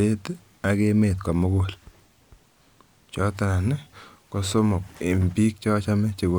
ak emet komugul choton anch kosomok en bich cheochome chekonu